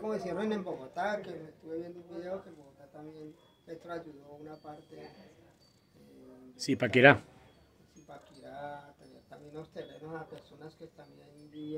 como hicieron en Bogotá, que estuve viendo un video que Bogotá también Petro ayudó una parte. Eh, sí, Paquirá. Sí, Paquirá, también los terrenos a personas que también